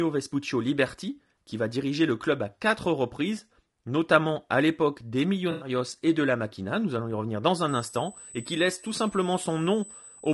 Vespuccio Liberti, qui va diriger le club à quatre reprises, notamment à l'époque des Millonarios et de la Machina, nous allons y revenir dans un instant, et qui laisse tout simplement son nom au